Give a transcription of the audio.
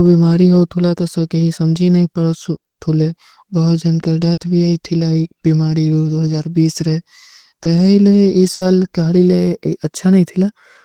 ବିମାରୀ ହୋ ଥୁଲା ତସକେ, ସମଝୀ ନହୀଂ ପର ଉସ ଥୁଲେ। ବହୁତ ଜନକର ଡେଥ ଭୀ ଆଈ ଥିଲା ବିମାରୀ ରେ। ତରହେ ଲୋଗେ ଇସ ସାଲ କରଲେ ଅଚ୍ଛା ନହୀଂ ଥିଲା।